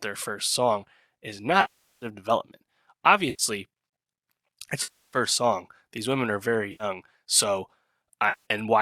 their first song is not development. Obviously, it's first song. These women are very young, so I and